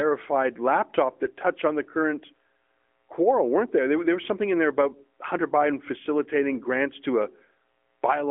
verified laptop that touch on the current quarrel, weren't there? There, there was something in there about Hunter Biden facilitating grants to a